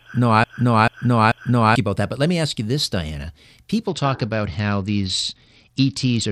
you about that. But let me ask you this, Diana. People talk about how these ETs are